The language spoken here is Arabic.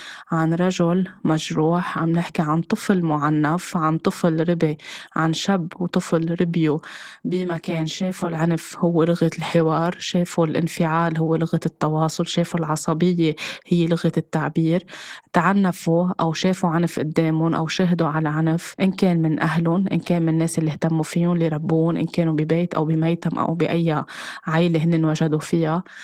عن رجل مجروح عم نحكي عن طفل معنف عن طفل ربي عن شاب وطفل ربيو بمكان شافوا العنف هو لغة الحوار شافوا الانفعال هو لغة التواصل شافوا العصبية هي لغة التعبير تعنفوا أو شافوا عنف قدامهم أو شهدوا على عنف إن كان من أهلهم إن كان من الناس اللي اهتموا فيهم اللي ربوهم إن كانوا ببيت أو بميتم أو بأي عائلة هن وجدوا فيها